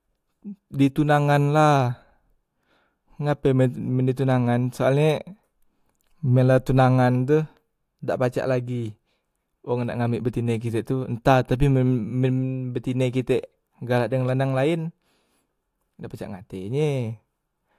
di tunangan la ngape me men di tunangan soalnye men la tunangan tu dak pacak lagi wong nak ngambek betine kite tu, entah tapi men men betine kitek galak dengan lanang laen, dak pacak ngate nye,